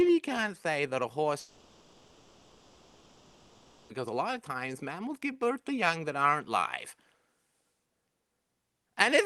can't say that a horse because a lot of times mammals give birth to young that aren't live. And